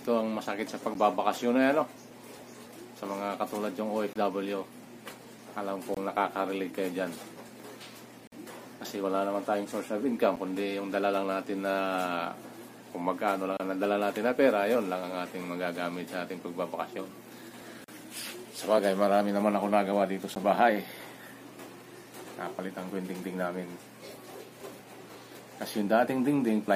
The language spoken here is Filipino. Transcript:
ang masakit sa pagbabakasyon na ano sa mga katulad yung OFW alam kong nakaka-relate kayo dyan kasi wala naman tayong source of income kundi yung dala lang natin na kung magkano lang ang dala natin na pera yon lang ang ating magagamit sa ating pagbabakasyon sa bagay marami naman ako nagawa dito sa bahay Napalitan ko yung dingding namin. Kasi yung dating dingding,